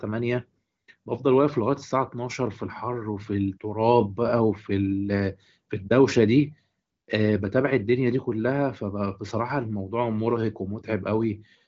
8 بفضل واقف لغايه الساعه 12 في الحر وفي التراب بقى وفي ال- في الدوشه دي آه، بتابع الدنيا دي كلها فبصراحة الموضوع مرهق ومتعب قوي